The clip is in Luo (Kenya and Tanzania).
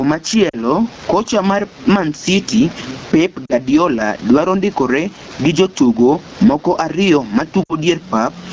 Komachielo kocha mar Man City Pep Guardiola duadro ndikore gi jotugo moko ariyo matugo dier pap